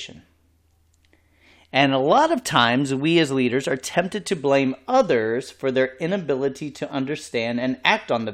And a lot of times, we as leaders are tempted to blame others for their inability to understand and act on the